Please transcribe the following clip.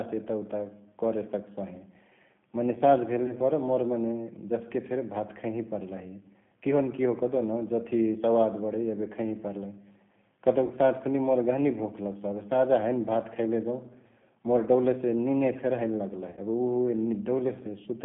एताउता करे सकसही । मने साँझ भेलेपर मोर मने जस्केफेरी भात खैँही पर्लहि, किहोनकिहो कहदेउन जथी सवाद बडै एबे खैंही पर्लही कतौकी सांझ खुनि मोर गहनी भुख लगसउ । साँझा हैने भात खैले जौं मोर डौले से निंने फेरी हैने लगलही एबे उहे डौलेसे सुतही